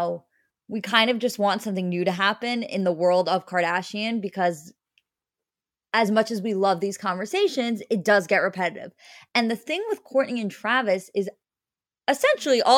we kind of just want something new to happen in the world of Kardashian because as much as we love these conversations, it does get repetitive. And the thing with Kourtney and Travis is essentially all